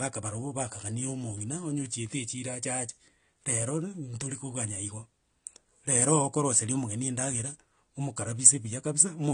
abagaka barobwo bakaganire omong'ina onye ochiete echiro acha ache, rero ntorikoganya igo, rero ookoroseria omogeni endagera, omokarabise buya kabisa,